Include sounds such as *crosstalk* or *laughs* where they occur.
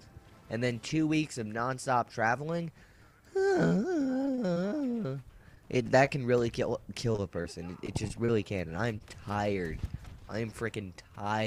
and then two weeks of nonstop traveling. *sighs* *laughs* It that can really kill kill a person. It, it just really can. And I'm tired. I'm freaking